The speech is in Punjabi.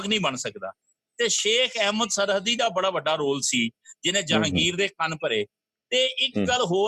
ਨਹੀਂ ਬਣ ਸਕਦਾ ਤੇ ਸ਼ੇਖ ਅਹਿਮਦ ਸਰਹਦੀ ਦਾ ਬੜਾ ਵੱਡਾ ਰੋਲ ਸੀ ਜਿਨੇ ਜਹਾਂਗੀਰ ਦੇ ਕੰਨ ਭਰੇ ਤੇ ਇੱਕ ਗੱਲ ਹੋਰ